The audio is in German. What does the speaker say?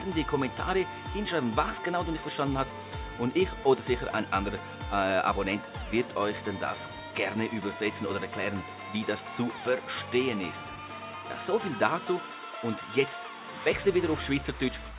in die Kommentare hinschreiben, was genau du nicht verstanden hast. Und ich oder sicher ein anderer äh, Abonnent wird euch denn das gerne übersetzen oder erklären, wie das zu verstehen ist. Ja, so viel dazu und jetzt wechsle wieder auf Schweizerdeutsch